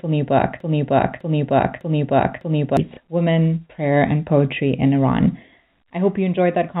new book, Desires Women, Prayer, and Poetry in Iran. I hope you enjoyed that